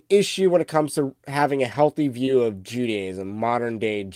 issue when it comes to having a healthy view of Judaism, modern day